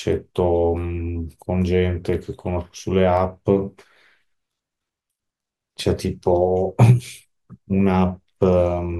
calcetto mh, con gente che conosco sulle app, c'è tipo un'app